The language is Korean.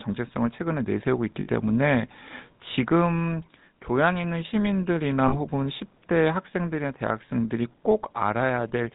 정체성을 최근에 내세우고 있기 때문에 지금 교양에 있는 시민들이나 혹은 10대 학생들이나 대학생들이 꼭 알아야 될